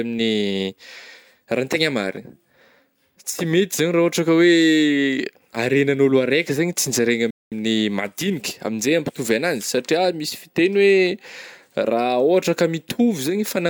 amin'ny raha ny tegna marigna, tsy mety zany raha ohatra ka hoe haregn'ôlo araika zany tsinjaraigna amin'ny madignika, am'jay ampitovy anazy, satria misy fitegny hoe raha ôhatra ka mitovy zegny